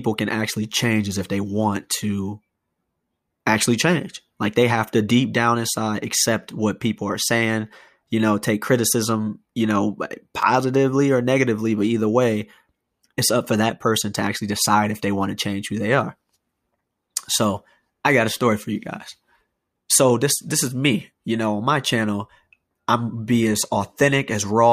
can actually change is if they want to actually change. Like they have to deep down inside accept what people are saying, you know, take criticism, you know, positively or negatively, but either way, it's up for that person to actually decide if they want to change who they are. So, I got a story for you guys. So, this this is me, you know, on my channel, I'm be as authentic as raw